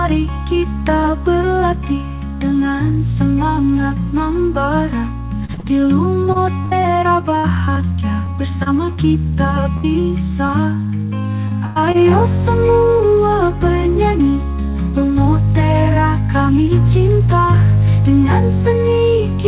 kita berlatih dengan semangat membara di Lumotera bahagia bersama kita bisa Ayo semua penyanyi Lumotera kami cinta Dengan seni